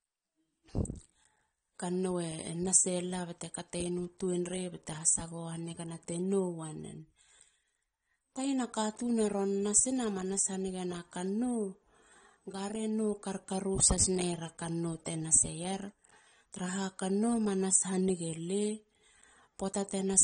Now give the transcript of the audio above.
Kannou e nasela bate katoyena tuenrei bate hasagoho hanigana te nou wanen. Tayina katun e ron nasina. ma nas hanigana kannou. ga re nou karkaros hhas nera kannou te naseyer. taraha kannou ma nas hanigel le. poata te nas